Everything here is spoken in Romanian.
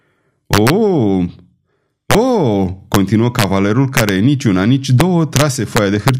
O, oh! o, oh! continuă cavalerul care nici una, nici două trase foaia de hârtie